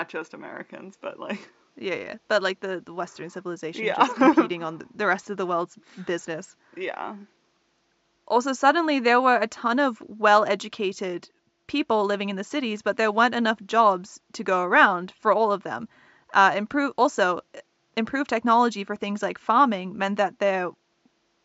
just Americans, but like yeah, yeah. But like the, the Western civilization yeah. just competing on the rest of the world's business. Yeah. Also, suddenly there were a ton of well educated people living in the cities, but there weren't enough jobs to go around for all of them. Uh, improve also improved technology for things like farming meant that there